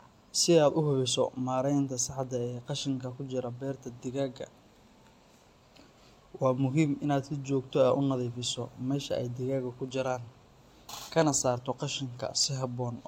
Si aad u hubiso maraynta saxda ah ee qashinka ku jira berta digaagga, waa muhiim inaad si joogto ah u nadiifiso meesha ay digaaggu ku jiraan, kana saarto qashinka si habboon